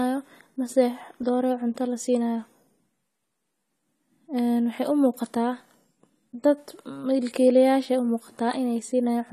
mase dorey wax lasinayo ee waxee u muqataa dad milkilayal aya wax sinayan